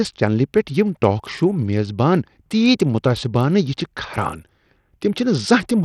چینلہ پیٹھ چھ یم ٹاک شو میزبان تیتۍ متعصبانہ، یہ چھ کھران۔ تم چھ نہٕ زانٛہہ تہٕ